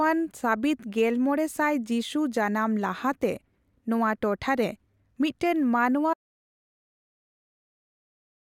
ᱥᱟᱹᱵᱤᱫ ᱜᱮᱞᱢᱚᱲᱮ ᱥᱟᱭ ᱡᱤᱥᱩ ᱡᱟᱱᱟᱢ ᱞᱟᱦᱟ ᱛᱮ ᱱᱚᱣᱟ ᱴᱚᱴᱷᱟ ᱨᱮ ᱢᱤᱫᱴᱟᱝ ᱢᱟᱱᱣᱟ